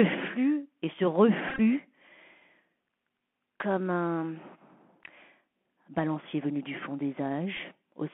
flux et ce reflux comme un balancier venu du fond des âges,